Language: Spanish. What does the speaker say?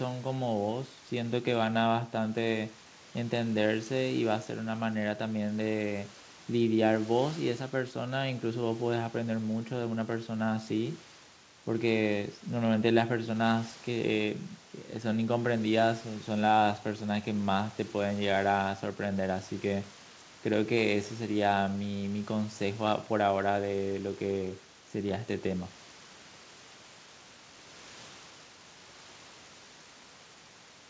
son como vos, siento que van a bastante entenderse y va a ser una manera también de lidiar vos y esa persona, incluso vos podés aprender mucho de una persona así. Porque s- normalmente las personas que eh, son incomprendidas son, son las personas que más te pueden llegar a sorprender. Así que Creo que eso sería mi, mi consejo a- por ahora de lo que sería este tema.